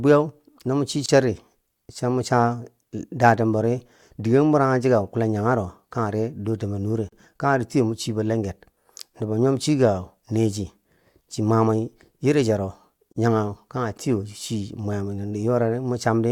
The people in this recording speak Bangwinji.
bwiyeu, no mwan cho chari cham mun cha, date bo ri di ge mun muragi chike kageri kulen yagero kage dotenbo nure kageri tiyo mun chibo lenger nubo yom chi kag nechi chi mamwen yiri chero yage kage tiyo shi mur mwen yorari mun cham